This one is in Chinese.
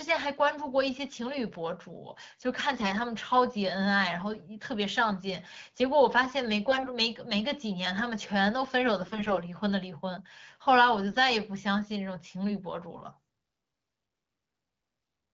前还关注过一些情侣博主，就看起来他们超级恩爱，然后一特别上进，结果我发现没关注没没个几年，他们全都分手的分手，离婚的离婚。后来我就再也不相信这种情侣博主了。